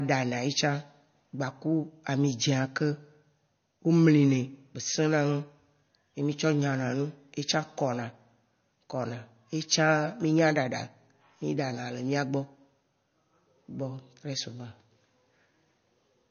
ɖa na ye tsã ku ami dzẽa ke wo mle nɛ wo senaŋu ye mi tsɔ nya na nu ye tsã kɔna, kɔna, ye tsã mi nya ɖaɖa mi ɖa na le mia gbɔ. Bon très souvent